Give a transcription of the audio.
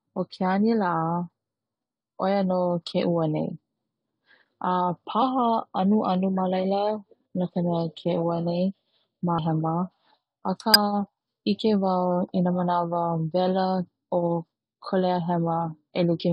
ke ʻanila ʻoia no ke uā nei, a paha ʻanuʻanu ma leila no ka me ke uā nei ma hema aka ʻike wau i na manawa wela kolea hema e like